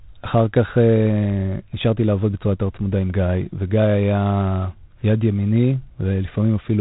כך נשארתי לעבוד בצורה יותר צמודה עם גיא, וגיא היה יד ימיני, ולפעמים אפילו